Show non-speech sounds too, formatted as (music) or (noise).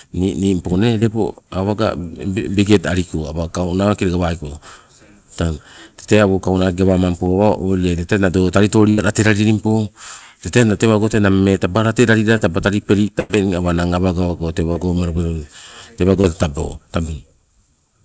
ningpo lepo awaga lepo bikiheti nakie waliko tang, tete awo kaunaki gawamangpo awa oweliai tete nado talitolia late lilingpo, tete tewago tee nammee taba late lalila, taba talipeli tabeng. (unintelligible) Tabo tabang.